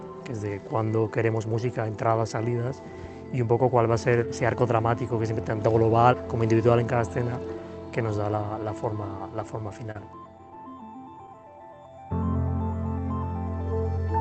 que es de cuándo queremos música, entradas, salidas, y un poco cuál va a ser ese arco dramático que siempre tanto global como individual en cada escena que nos da la forma final.